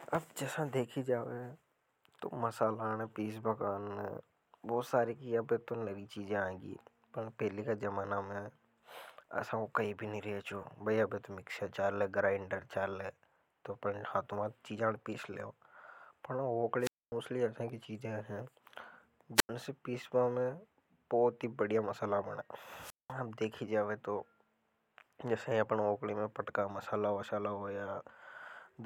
अब जैसा देखी जाओ तो मसाला ने पीसबा काने बहुत सारी की अब तो नवी चीजें आगी। पर पहली का जमाना में असा कहीं भी नहीं रैंचो बही अब तो मिक्सिया चाले ग्राइंडर चाले तो, पर हाथों हाथ चीजा ने पीस लेवा पर ओकली मुसली असा की चीजा है। जनसे पीसने काने बहुत ही बढ़िया मसाला बने अब देखी जावे तो जसा ही ओकली में पटका मसाला हुयो